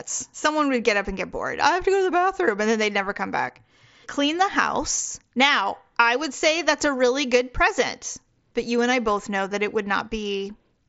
minutes. Someone would get up and get bored. I have to go to the bathroom. And then they'd never come back. Clean the house. Now, I would say that's a really good present. But you and I both know that it would not be,